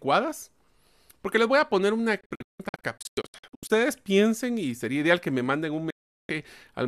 adecuadas? Porque les voy a poner una pregunta capciosa. Ustedes piensen y sería ideal que me manden un mensaje al